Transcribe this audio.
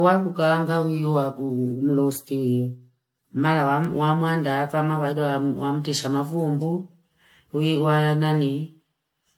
wakukaanga uiyo wakuli irosti hiyo nala wa muanda akama wamtisha mafumbuu wii waya nanii